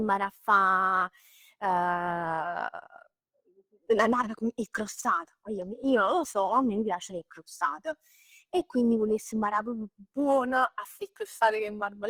mparà a fa 'e crostate. Io lo so, a me m' piaceno 'e crostate. E quindi mi vuless mparà proprio buon a fa 'e crostate cu 'e marmellat.